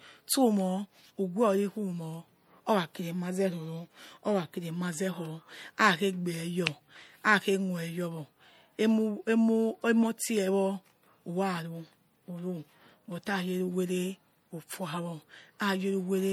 stumo uguor rikhumor ora kiri emaze kho hakhegi eyor akhei mouyor wor emu emu emor tiewo whoraru whoru but hayere whore orfuawor ayewe uwere